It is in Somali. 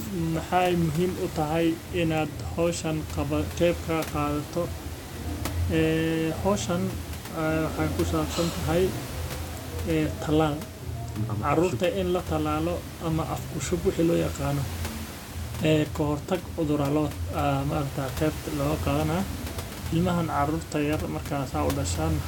muhiim utahay in aad howshan ka qeyb qaato waxaay ku sabsan tahay talaal ama af ku shub ka hor tag cudur ayaa lagu qaadana ilmaha markeey dashaan